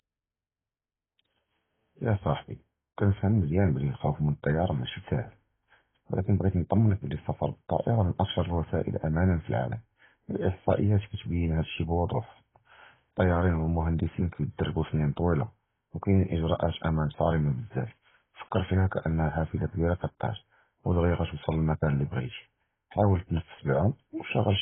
יַ צַחְבִּי קִנְפְהַם מְזְיַאן בְּלִי הַחוֹף מִן אַל-טַיַּארָה מַא שִי סַהֵל, וְלָקִין בָּغִית נְטַמְּנַּךּ בְּלִי הַסַּפַר בַּטַּיַּארָה מִן אַכְתַּר הַוָסַאִיל אַמָּאנָה פִי הָעָלַם, הָאִחְצָאאִיַּאת קִתְבִּין הַדִּיּ שִי בּוּדּוּח, הַטַּיַּארִין וְהַמּוֹהַנדִסִין קִידַרְבּוּ סִנִין טְווִילָה, וְקַאיֵן אִגְרָא'את אַמָּאנ סַארִמָה בְּזַאפ, פִכֵּר פִיהָ כְּאִן הִי חַאפֵּלְה קְבִּיר כַּטַּיֵּר וְדְגִ'יָּא גַּתְוּסַל אַל-מָקַאן לִי בָּغִיתִי, חַאווּל תִתְנַפַּס בְּעֻמְק וְשִי